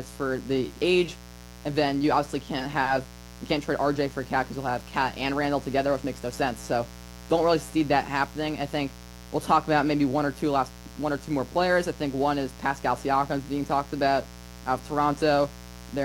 for the age, and then you obviously can't have you can't trade RJ for Cat because you'll have Cat and Randle together, which makes no sense. So don't really see that happening. I think we'll talk about maybe one or two last one or two more players. I think one is Pascal Siakam's being talked about out of Toronto. There